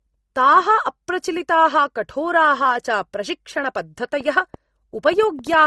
ताः अप्रचलिताः कठोराः च प्रशिक्षणपद्धतयः उपयोग्याः